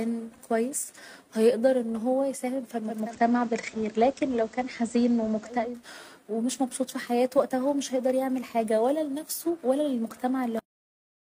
كويس هيقدر إن هو يساهم في المجتمع بالخير لكن لو كان حزين و مكتئب و مش مبسوط في حياته وقتها هو مش هيقدر يعمل حاجة ولا لنفسه ولا للمجتمع اللي